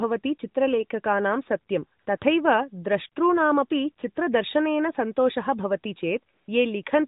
भवति चित्रलेखकानां सत्यं तथैव द्रष्टॄणामपि चित्रदर्शनेन सन्तोषः भवति चेत् ये लिखन्ति